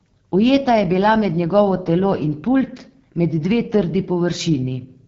Ujeta je bila med njegovo telo in pult, med dve trdi površini.